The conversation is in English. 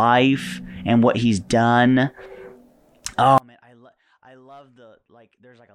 life and what he's done. Oh